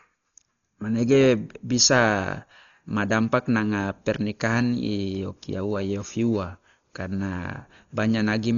bisa ma dampak nanga pernikahan i o kia ua, i ofi ua. Karna banya nagimi